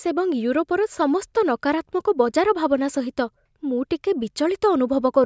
ଏବଂ ୟୁରୋପର ସମସ୍ତ ନକାରାତ୍ମକ ବଜାର ଭାବନା ସହିତ ମୁଁ ଟିକେ ବିଚଳିତ ଅନୁଭବ